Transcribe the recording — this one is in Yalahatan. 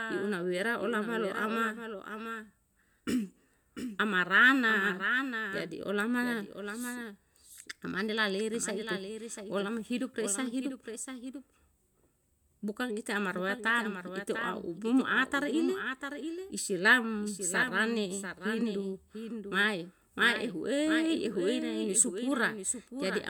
i una wera olama loama amarana, jadi olama amane lalei risa ite olama hidup, reisa hidup bukang ite amarua tam, ite a upum ata reile, isilam, sarane, hindu. Mae, mae ehu'e ehu'ei nei i si pura